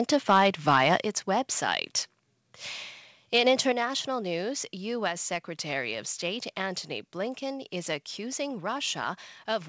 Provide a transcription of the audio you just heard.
identified via its website. In international news, U.S. Secretary of State Antony Blinken is accusing Russia of